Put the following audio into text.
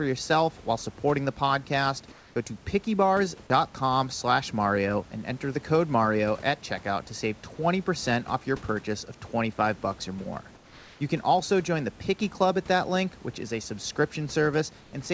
yourself while supporting the podcast, go to pickybars.com slash Mario and enter the code Mario at checkout to save 20% off your purchase of 25 bucks or more. You can also join the Picky Club at that link, which is a subscription service, and